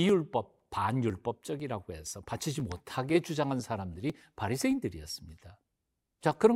비율법, 반율법적이라고 해서 바치지 못하게 주장한 사람들이 바리새인들이었습니다. 자, 그런